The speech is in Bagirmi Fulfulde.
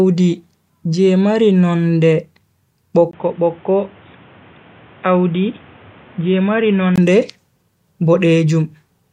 Audi je mari noonde bokko-bokko, audi je mari nonde bodeejum,